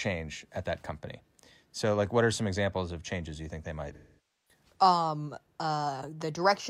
change at that company. So, like, what are some examples of changes you think they might Um, uh, the direction